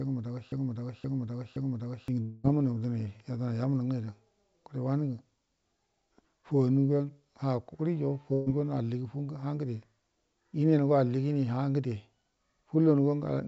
dingə dəanai yamnə ngə ada yauwa fuwan ha kuriyo fuwan ngen alligə hangəde iniyange alli inigə hangə də fulange